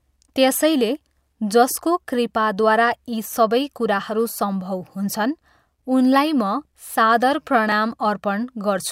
त्यसैले, जसको कृपाद्वारा यी सबै कुराहरू सम्भव हुन्छन्, उनलाई म सादर प्रणाम अर्पण गर्छु।